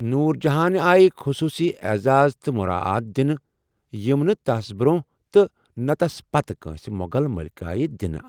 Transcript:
نوُر جہانہِ آیہ خصوٗصی عزاز تہٕ مُراعات دِنہٕ یٕم نہٕ تس برونہہ تہٕ نہٕ تَس پتہٕ كٲن٘سہِ مو٘غل ملِكایہ دِنہٕ